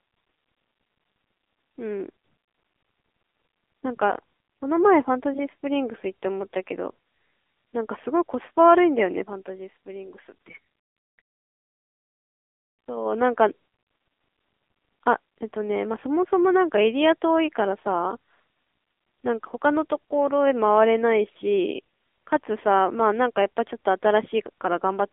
うん。なんか、この前ファンタジースプリングス行って思ったけど、なんかすごいコスパ悪いんだよね、ファンタジースプリングスって。そう、なんか、あ、えっとね、まあそもそもなんかエリア遠いからさ、なんか他のところへ回れないし、かつさ、まあなんかやっぱちょっと新しいから頑張っ